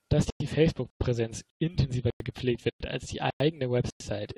Dass die Facebook-Präsenz intensiver gepflegt wird als die eigene Website,